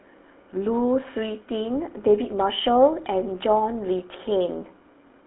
Lu Suitin David Marshall and John Le Cain